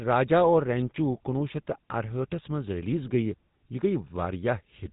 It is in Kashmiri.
راجہ اور رنچٗو کنُۄہ شیتھ تہٕ ارہأٹھس منٛز ریلیز گٔیہِ یہِ گٔیہِ واریٛاہ ہِٹ۔